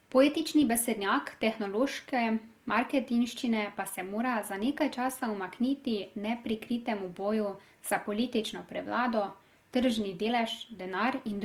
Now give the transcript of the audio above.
Poetični besednjak tehnološke marketinščine pa se mora za nekaj časa umakniti neprikritemu boju za politično prevlado, tržni delež, denar in